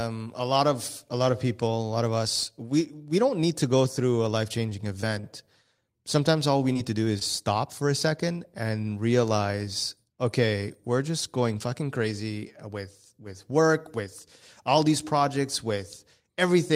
a lot of a lot of people, a lot of us, we we don't need to go through a life changing event. Sometimes all we need to do is stop for a second and realize, okay, we're just going fucking crazy with with work, with all these projects, with everything